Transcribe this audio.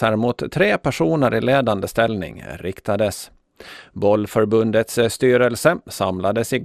mot tre personer i ledande ställning riktades. Bollförbundets styrelse samlades